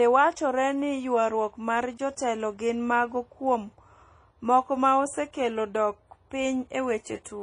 wachore ni yuaruok mar jotelo gin mago kuom moko ma osekelo dok piny e weche